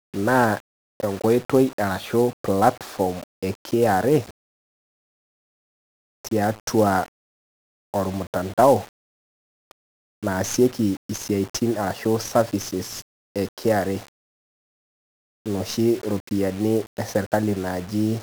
naa enkoitoi arashu platform e KRA tiatua ormtandao naasieki isiaitin arashu services e KRA noshi ropiyiani esirkali naaji